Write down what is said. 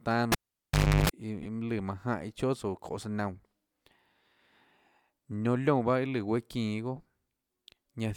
tanâ iâ manã lùã manã jáhã iâ chóà tsouã çoê søã naunã nionå liónã bahâ iâ lùã guéâ çinã iâ goà ñanã